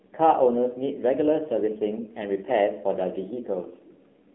car owners need regular servicing and repairs for their vehicles